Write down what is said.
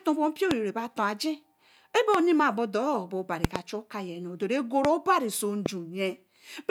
ator bo mpio reba tor aje ɛbo yema bordor obari ka chuu oka-yi odori ɛgori obari so jun-ye